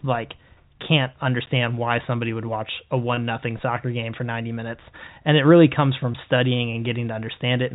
like can't understand why somebody would watch a one nothing soccer game for 90 minutes and it really comes from studying and getting to understand it